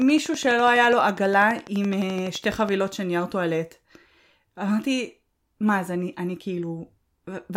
מישהו שלא היה לו עגלה עם uh, שתי חבילות של נייר טואלט. אמרתי, מה, אז אני, אני כאילו